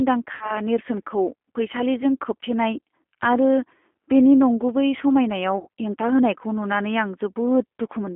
मुंदांखा नेरसोनखौ फैसालिजों खोबथेनाय आरो बेनि नंगुबै समायनायाव हेंथा होनायखौ नुनानै आं जोबोद दुखु